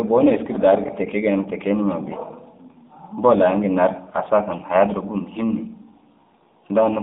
boneere êski ru daa ru te kee geeniŋ te kee nii ñiŋa bêyi. Bol ini ginna ru hasasin na haya duro buru muhim ni tinda unnu